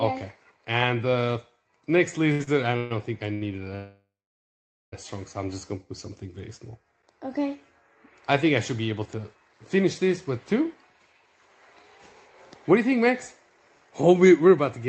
Yeah. Okay. And the next lizard, I don't think I need it that strong, so I'm just going to put something very small. Okay. I think I should be able to finish this with two. What do you think, Max? Oh, we, we're about to